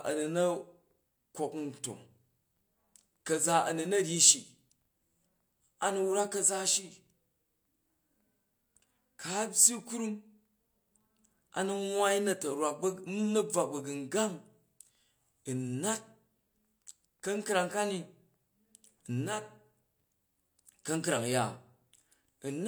a̱ nu na kok ntong, ka̱za a̱ nu na̱ ryyi shii a nu wrak ka̱za shii, ku a̱ byyi krum a nu nwaai na̱btuwak u̱ ha̱bvwa ba̱gungang u nat ka̱nkrang ka ni u̱ nat ka̱nkrang ya, u̱